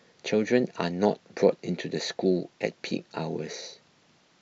children are not brought into the school at peak hours